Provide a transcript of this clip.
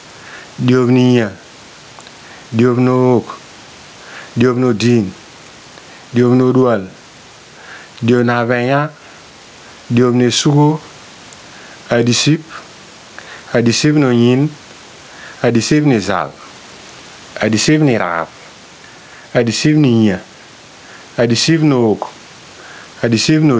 adiobh niya. adiobh noogh. adiobh nodiin. adiobh nodual. adiogh nabbinoya. adiobh nesugho. Adisibh adisibh noyiin. adisibh nizal. adisibh. adisibh niraar. adisigh niya. adisibh noogh. adisibh